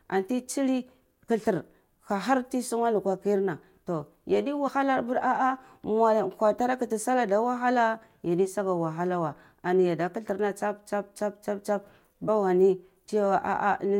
anti yi tsili khathar ka har tiyi sungwa lukwa akwa kir na yadi wahallah apir ah ah maw nakwa tara kiti sal ada wahala yedi saga wahala wei ani yada kathar na sap sap bawani tiyada ha ah ah